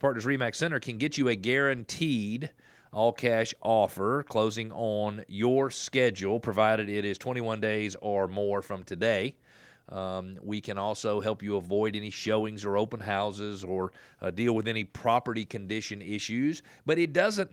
Partners Remax Center can get you a guaranteed all cash offer closing on your schedule, provided it is 21 days or more from today. Um, we can also help you avoid any showings or open houses or uh, deal with any property condition issues. But it doesn't